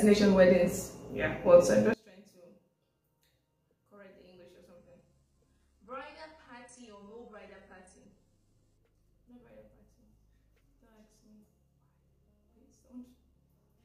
destination weddings. Yeah. Well, so I'm just trying to correct the English or something. Bridal party or no bridal party? No bridal party. Don't ask me. Please don't